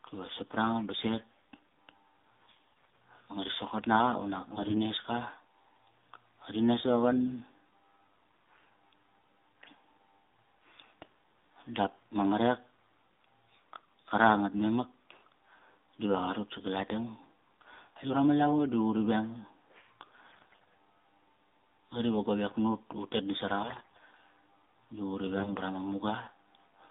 pa va sapranga ba set ba ngari sokot naqa unak ngari nes ka. Ngari nes saqaqan dap ma ngarek, karak angat memak diva qa rut sagaladang. Aiyut ama lavo diva uri veng. Qari diva uri veng brama muga,